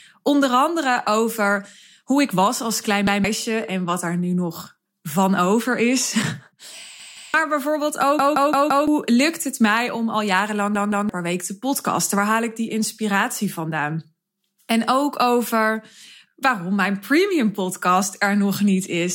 Onder andere over hoe ik was als klein meisje en wat er nu nog van over is. Maar bijvoorbeeld ook over hoe lukt het mij om al jarenlang drie keer per week te podcasten? Waar haal ik die inspiratie vandaan? En ook over waarom mijn premium podcast er nog niet is.